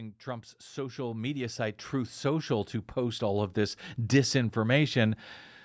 Trump's social media site Truth Social to post all of this disinformation,